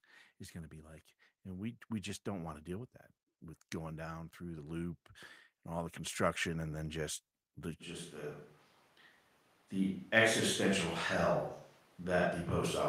is going to be like. And we, we just don't want to deal with that, with going down through the loop and all the construction and then just the, just the, the existential hell that the post office